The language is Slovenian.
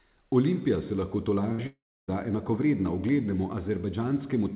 Olimpija se lahko tolaži, bila enakovredna uglednemu azerbajdžanskemu